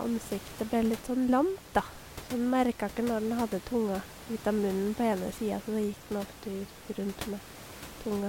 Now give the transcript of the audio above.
ansiktet ble litt sånn lamt da, så den merka ikke når den hadde tunga ut av munnen på ene sida, så da gikk den ofte ut rundt med tunga